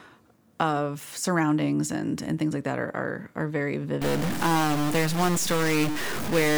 of surroundings and and things like that are are, are very vivid. Um, there's one story where